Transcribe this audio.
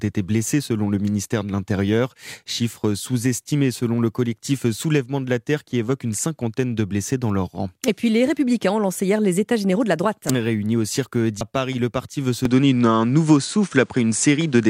été blessés selon le ministère de l'Intérieur. Chiffre sous-estimé selon le collectif Soulèvement de la Terre qui évoque une cinquantaine de blessés dans leur rang. Et puis les Républicains ont lancé hier les États généraux de la droite. Réunis au cirque d'hiver à Paris, le parti veut se donner un nouveau souffle après une série de